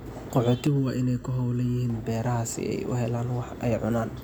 Qaxootigu waa inay ku hawlan yihiin beeraha si ay u helaan wax ay cunaan.